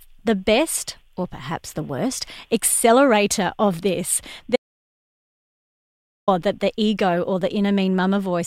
the best or perhaps the worst, accelerator of this. There that the ego or the inner mean mama voice,